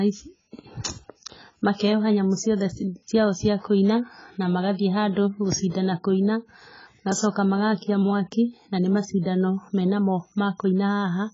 makeyoha nyamũ ciothe ciao cia kũina, na magathiĩ handũ gũcindana kũina, magacoka magakia mwaki, na nĩ macindano me namo ma kũina haha,